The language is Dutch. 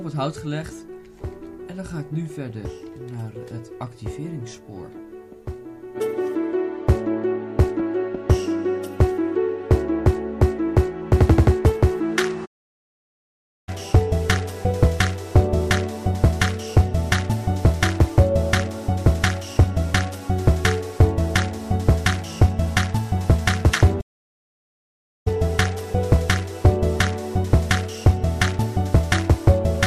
het hout gelegd. En dan ga ik nu verder naar het activeringsspoor.